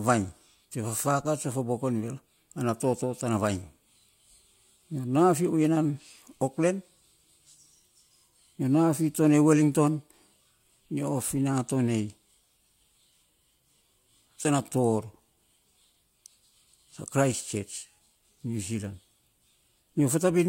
vainy te fafakats of a bogenvil ana toto tana vainy. Nyo na fi uianan oklen nyo na fi to nei welinton. Nyo of fi na to nei tana tor dakris tsets ae niujilan. nyo fatabin